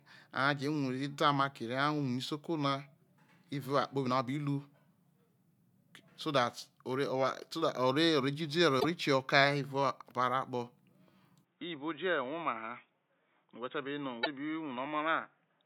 ha wuhre ra daoma kere a wuhre isoko na evao oware kpobi no abira so that ore ore kieho kae evao oban akpoi iyiboje o woma ha no̠ whe te be no̠ no̠ te bi wuhre o̠mo̠ ra